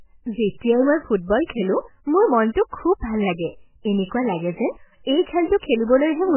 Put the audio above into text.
যেতিয়াই মই ফুটবল খেলোঁ, মোৰ মনটো খুব ভাল লাগে। এনেকুৱা লাগে যেন এই খেলটো খেলিবলৈহে